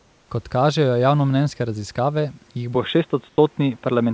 Kot kažejo javnomnenjske raziskave, jih bo šestodstotni parlamentarni